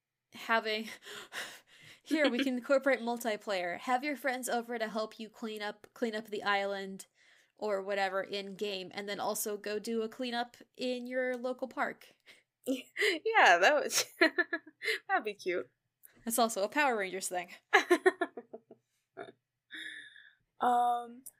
having here we can incorporate multiplayer. Have your friends over to help you clean up clean up the island or whatever in game and then also go do a cleanup in your local park. Yeah, that was that'd be cute. That's also a Power Rangers thing. um